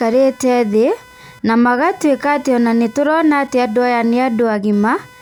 maikarĩte thĩ na magatuĩka atĩ ona nĩ tũrona atĩ andũ aya nĩ andũ agima.